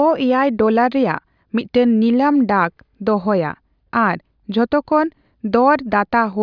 ᱮᱭᱟᱭ ᱰᱚᱞᱟᱨ ᱨᱮᱭᱟᱜ ᱢᱤᱫᱴᱟᱝ ᱱᱤᱞᱟᱢᱼ ᱰᱟᱹᱠ ᱫᱚᱦᱚᱭᱼᱟ ᱟᱨ ᱡᱷᱚᱛᱚᱠᱷᱚᱱ ᱫᱚᱨ ᱫᱟᱛᱟ ᱦᱳᱭ